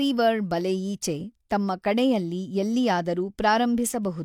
Receiver ಬಲೆಯೀಚೆ ತಮ್ಮ ಕಡೆಯಲ್ಲಿ ಎಲ್ಲಿಯಾದರೂ ಪ್ರಾರಂಭಿಸಬಹುದು.